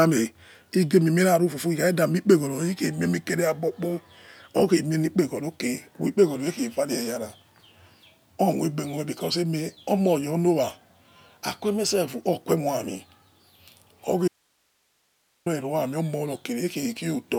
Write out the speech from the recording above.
me ighe mie me kha rufu fume ikhagie da mie ekpeghoro ikhamie mie kere aigbokpo ighe mie ni ekpeghoro okay ghwe ekpeghoro eyeikhe vare eyara omoi ekpeghore khai eme omo kholowa aikue mie sef oikhue moi aimi, oighe loruamin aighe khoi oto,